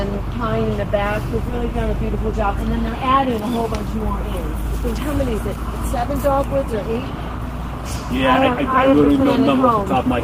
pine in the back. They've really done a beautiful job. And then they're adding a whole bunch more in. I how many is it? It's seven dogwoods or eight? Yeah, I, I, I, I literally know number off the top of my